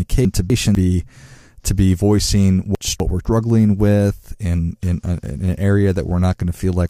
communication to be to be voicing what we're struggling with in in, a, uh, in an area that we're not going to feel like